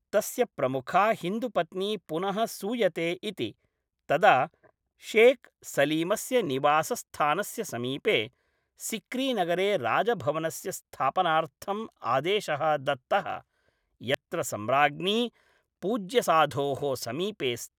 तस्य प्रमुखा हिन्दुपत्नी पुनः सूयते इति, तदा शेख् सलीमस्य निवासस्थानस्य समीपे, सिक्रीनगरे राजभवनस्य स्थापनार्थम् आदेशः दत्तः, यत्र सम्राज्ञी पूज्यसाधोः समीपे